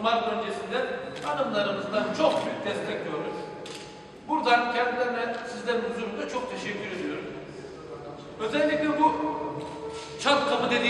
Mart öncesinde hanımlarımızdan çok büyük destek görmüş. Buradan kendilerine sizden huzurunda çok teşekkür ediyorum. Özellikle bu çat kapı